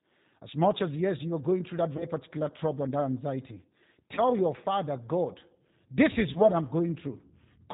As much as, yes, you are going through that very particular trouble and that anxiety, tell your father, God, this is what I'm going through.